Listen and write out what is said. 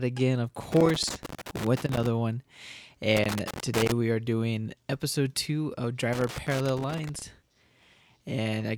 again, of course, with another one. And today we are doing episode two of Driver Parallel Lines. And I